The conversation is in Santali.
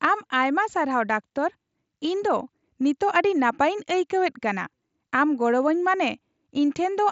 ᱟᱢ ᱟᱭᱢᱟ ᱥᱟᱨᱦᱟᱣ ᱰᱟᱠᱛᱚᱨ ! ᱤᱧ ᱫᱚ ᱱᱤᱛᱚᱜ ᱟᱹᱰᱤ ᱱᱟᱯᱟᱭᱤᱧ ᱟᱹᱭᱠᱟᱹᱣᱮᱫ ᱠᱟᱱᱟ ᱾ ᱟᱢ ᱜᱚᱲᱚᱣᱟᱹᱧ ᱢᱟᱱᱮ ᱤᱧ ᱴᱷᱮᱱ ᱫᱚ